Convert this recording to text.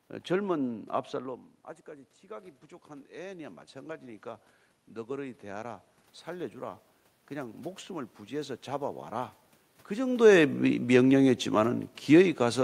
젊은 압살롬 아직까지 지각이 부족한 애니와 마찬가지니까 너그러이 대하라 살려주라 그냥 목숨을 부지해서 잡아와라 그 정도의 명령이었지만은 기어이 가서